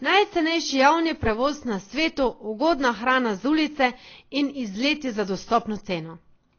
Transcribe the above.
Najcenejši javni prevoz na svetu, ugodna hrana z ulice in izleti za dostopno ceno.